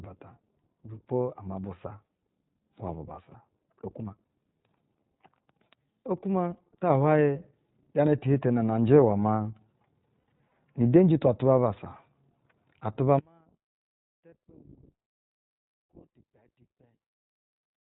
ta. Ibɛ po ama busa iwɛ bubassa, okwu ma. Okwuma tahwayɛ gana ti ehetene nɛ njɛ iwɛ maa, nu udenji tu atuba abassa, atuba maa tɛ kpɛ uwuru kwo ti kpɛ ɛɛ ti kpɛ?